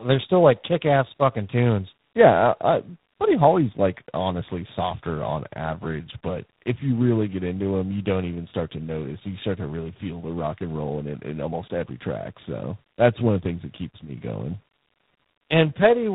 they're still like kick ass fucking tunes. Yeah, I, Buddy Holly's like honestly softer on average, but if you really get into him, you don't even start to notice. You start to really feel the rock and roll in, in, in almost every track. So that's one of the things that keeps me going. And Petty